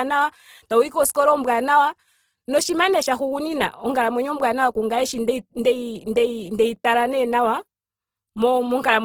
ombwaanawa. tawuyi kooskola oombwanawa. Noshinima nee shahugunina onkalamwenyo ombwaanawa kungame sho ndeyi ndeyi ndeyi ndeyi tala nee nawa. mo- monkalamwenyo